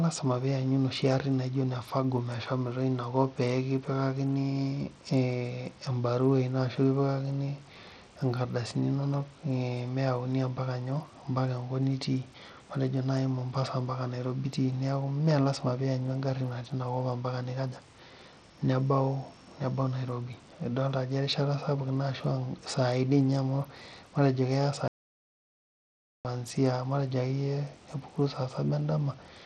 nemelasima peiyanyu inoshi arin naijio ine fago meshomoita inakop peekipikakini embarua ino ashu kipikakini enkardasini inonok meeyauni ompaka nyoo ombaka enkop nitii matejo duo mombasa ombaka Nairobi nitii meelasima peeiyanyu engari ompaka ninkaja nebau Nairobi idolita ajo erishata sapuk ina ashu ashuu isaai amu matejo keya kwanzia matejo akeyie tenepuku saa nabo endama